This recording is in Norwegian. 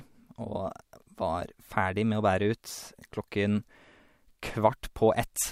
Og var ferdig med å bære ut klokken kvart på ett.